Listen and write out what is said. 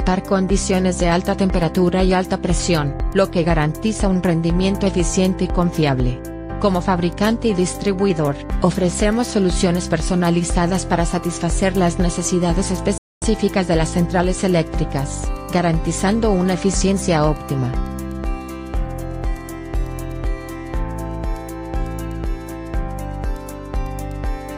condiciones de alta temperatura y alta presión, lo que garantiza un rendimiento eficiente y confiable. Como fabricante y distribuidor, ofrecemos soluciones personalizadas para satisfacer las necesidades específicas de las centrales eléctricas, garantizando una eficiencia óptima.